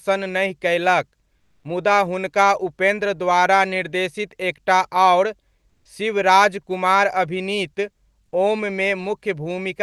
नहि कयलक, मुदा हुनका उपेंद्र द्वारा निर्देशित एकटा आओर शिवराजकुमार अभिनीत 'ओम'मे मुख्य भूमिका